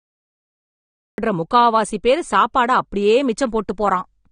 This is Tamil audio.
சாப்பிடற முக்காவாசி பேரு சாப்பாட அப்படியே மிச்சம் போட்டு போறான்!!